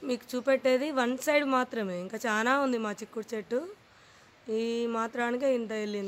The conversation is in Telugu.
మీకు చూపెట్టేది వన్ సైడ్ మాత్రమే ఇంకా చాలా ఉంది మా చిక్కుడు చెట్టు ఈ మాత్రానికే ఇంత వెళ్ళింది